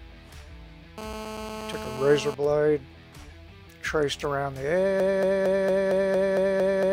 took a razor blade, traced around the edge,